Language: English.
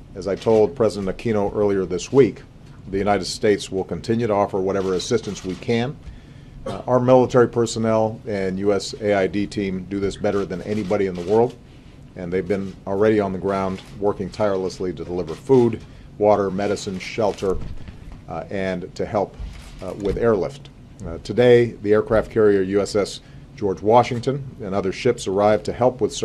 as I told President Aquino earlier this week, the United States will continue to offer whatever assistance we can. Uh, our military personnel and USAID team do this better than anybody in the world, and they've been already on the ground working tirelessly to deliver food, water, medicine, shelter, uh, and to help uh, with airlift. Uh, today, the aircraft carrier USS George Washington and other ships arrived to help with